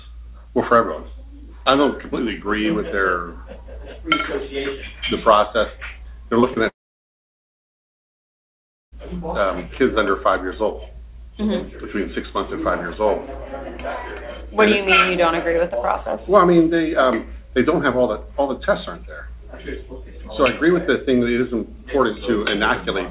Well, for everyone. I don't completely agree with their the process. They're looking at um, kids under five years old, mm -hmm. between six months and five years old. What and do you mean you don't agree with the process? Well, I mean they um, they don't have all the, all the tests aren't there. So I agree with the thing that it is important to inoculate